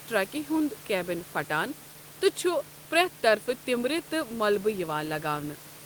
ٹرکہِ ہُنٛد کیبن پھٹان تہٕ چھُ پرٛٮ۪تھ طرفہٕ تِمبرِ تہٕ ملبہٕ یِوان لگاونہٕ،